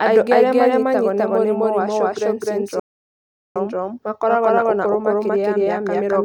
Andũ aingĩ arĩa manyitagwo nĩ mũrimũ wa Sjogren's syndrome makoragwo na ũkũrũ makĩria ya mĩaka mĩrongo